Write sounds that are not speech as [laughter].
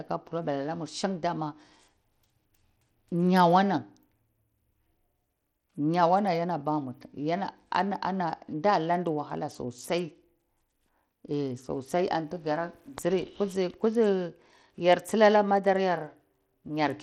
problem [unintelligible] namun sank ya'r wanan wahala tsausa a tsusai artsiri kuzi yar tsilar madarye ya'r